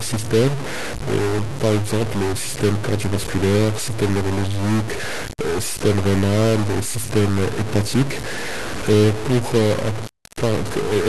systèmes, euh, par exemple le système cardiovasculaire, système neurologique, euh, système rénal, et système euh, hépatique. euh, pour, euh, à- par- euh,